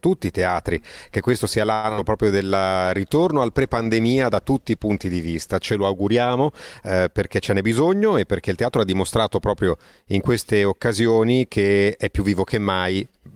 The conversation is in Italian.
tutti i teatri, che questo sia l'anno proprio del ritorno al pre-pandemia da tutti i punti di vista. Ce lo auguriamo eh, perché ce n'è bisogno e perché il teatro ha dimostrato proprio in queste occasioni che è più vivo che mai.